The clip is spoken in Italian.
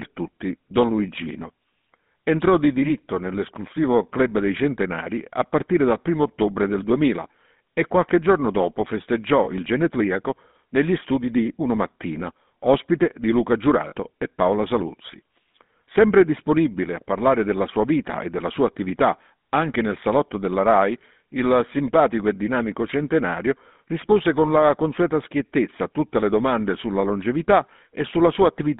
tutti Don Luigino. Entrò di diritto nell'esclusivo club dei centenari a partire dal 1 ottobre del 2000 e qualche giorno dopo festeggiò il genetliaco negli studi di Uno Mattina, ospite di Luca Giurato e Paola Saluzzi. Sempre disponibile a parlare della sua vita e della sua attività anche nel salotto della RAI, il simpatico e dinamico centenario rispose con la consueta schiettezza a tutte le domande sulla longevità e sulla sua attività